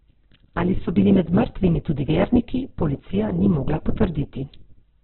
Ali so bili med mrtvimi tudi verniki, policija ni mogla potrditi.